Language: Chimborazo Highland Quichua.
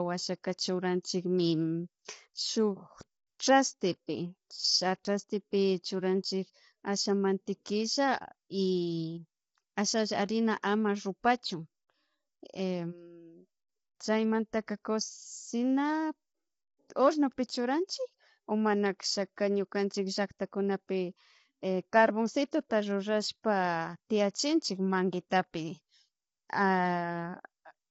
washaka churanchikmin shuk trastepi, trastepi asha manatequilla y asha harina ama rupachun chaymantaka cocina, hornopi churanchik o mana kashaka ñukanchik llaktakunapi carboncitota rurashpa tiachinchik mankitapi